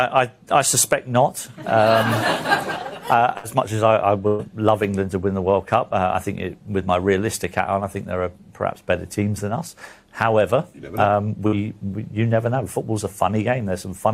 I, I, suspect not. Um, uh, as much as I, I, would love England to win the World Cup, uh, I think it, with my realistic hat on, I think there are perhaps better teams than us. However, you um, we, we, you never know. Football's a funny game. There's some funny